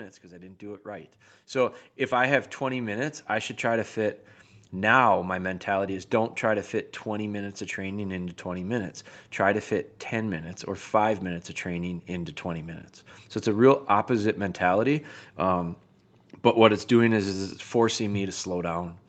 minutes because I didn't do it right. So if I have 20 minutes, I should try to fit. Now, my mentality is don't try to fit 20 minutes of training into 20 minutes. Try to fit 10 minutes or five minutes of training into 20 minutes. So it's a real opposite mentality. Um, but what it's doing is, is it's forcing me to slow down.